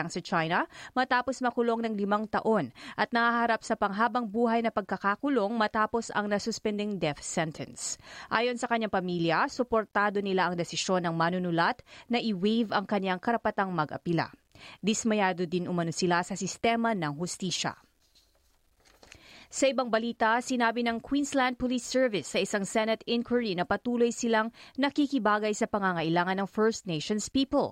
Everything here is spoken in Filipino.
Yang sa China matapos makulong ng limang taon at nahaharap sa panghabang buhay na pagkakakulong matapos ang nasuspending death sentence. Ayon sa kanyang pamilya, suportado nila ang desisyon ng manunulat na i-waive ang kanyang karapatang mag-apila Dismayado din umano sila sa sistema ng hustisya. Sa ibang balita, sinabi ng Queensland Police Service sa isang Senate inquiry na patuloy silang nakikibagay sa pangangailangan ng First Nations people.